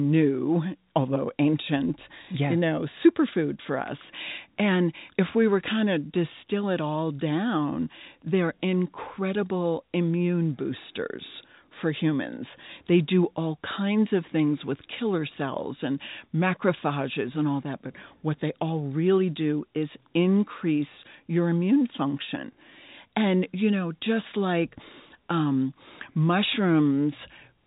new, although ancient, yeah. you know, superfood for us. And if we were kind of distill it all down, they're incredible immune boosters for humans. They do all kinds of things with killer cells and macrophages and all that, but what they all really do is increase your immune function. And, you know, just like um, mushrooms